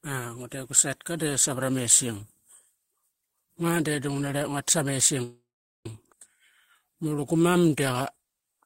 Ee ngua de gusetka de savarama essing ngua de dunga narep nguatas ana essing. Mur guman